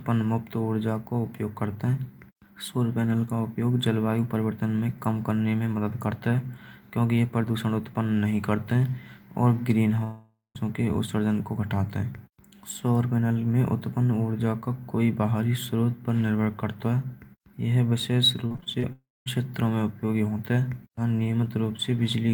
उत्पन्न मुक्त ऊर्जा को उपयोग करते हैं। सूर्य पैनल का उपयोग जलवायु परिवर्तन में कम करने में मदद करता है। क्योंकि यह प्रदूषण उत्पन्न नहीं करते हैं और ग्रीन हाउस गैसों के उत्सर्जन को घटाते हैं। सौर मंडल में उत्पन्न ऊर्जा का कोई बहाली स्त्रोत पर निर्भर करता यह विशेष रूप से क्षेत्रों में आपको भी होता है नियमित रूप से बिजली